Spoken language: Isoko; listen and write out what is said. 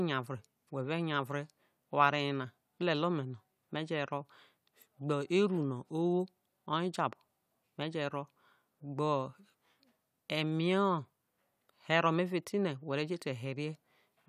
oware na o lele ome me je ro gbe erro no owo oye jabo meje